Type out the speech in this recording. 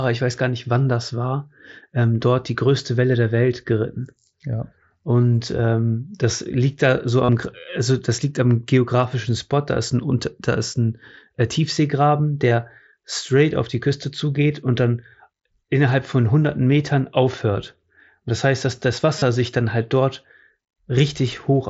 ich weiß gar nicht, wann das war, ähm, dort die größte Welle der Welt geritten. Ja. Und ähm, das liegt da so am, also das liegt am geografischen Spot. Da ist ein, unter, da ist ein äh, Tiefseegraben, der straight auf die Küste zugeht und dann innerhalb von hunderten Metern aufhört. Und das heißt, dass das Wasser sich dann halt dort richtig hoch